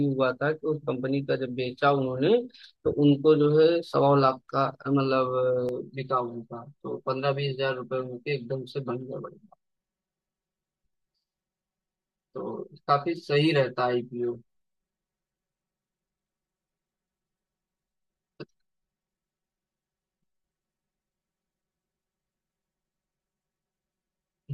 हुआ था कि उस कंपनी का जब बेचा उन्होंने तो उनको जो है सवा लाख का अ, मतलब अ, बिका उनका तो पंद्रह बीस हजार रुपये उनके एकदम से बन गए बढ़िया तो काफी सही रहता आईपीओ